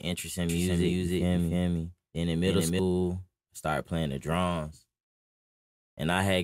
interest in music. You feel me? Then in middle school, I started playing the drums, and I had